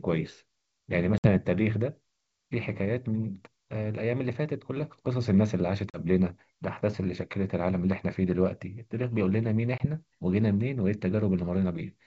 كويس يعني مثلا التاريخ ده ليه حكايات من آه، الأيام اللي فاتت كلها قصص الناس اللي عاشت قبلنا الأحداث اللي شكلت العالم اللي احنا فيه دلوقتي التاريخ بيقول لنا مين احنا وجينا منين وايه التجارب اللي مرينا بيها